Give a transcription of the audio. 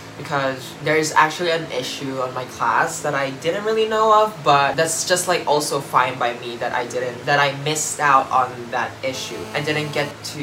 because there's actually an issue on my class that I didn't really know of but that's just like also fine by me that I didn't that I missed out on that issue. I didn't get